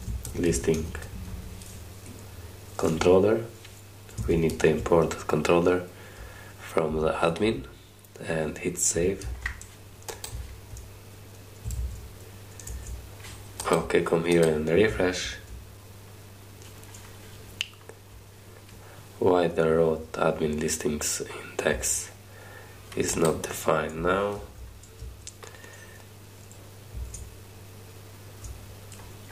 listing controller we need to import the controller from the admin and hit save Okay, come here and refresh. Why the route admin listings index is not defined now.